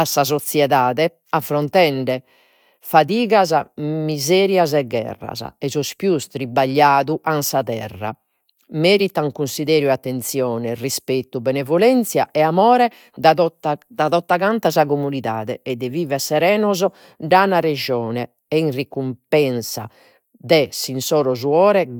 soziedade affrontende fadigas, miserias e gherras, ei sos pius tribagliadu an sa terra. Meritan cunsideru e attenzione, rispettu, benevolenzia e amore dae tota canta sa comunidade e de viver serenos nd'an rajone e in recumpensa de s'insoro suore,